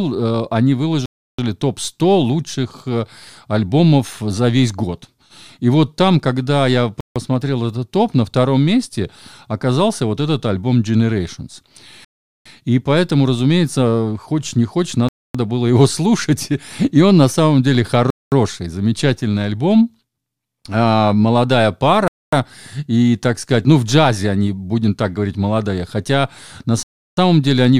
э, они выложили топ-100 лучших э, альбомов за весь год. И вот там, когда я посмотрел этот топ, на втором месте оказался вот этот альбом Generations. И поэтому, разумеется, хочешь не хочешь, надо было его слушать. И он на самом деле хороший, замечательный альбом. А, молодая пара, и, так сказать, ну, в джазе они, будем так говорить, молодая, хотя на самом деле они